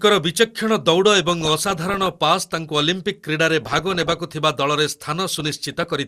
ବିଚକ୍ଷଣ ଦୌଡ଼ ଏବଂ ଅସାଧାରଣ ପାସ ତାଙ୍କୁ ଅଲିମ୍ପିକ୍ କ୍ରୀଡ଼ାରେ ଭାଗ ନେବାକୁ ଥିବା ଦଳରେ ସ୍ଥାନ ସୁନିଶ୍ଚିତ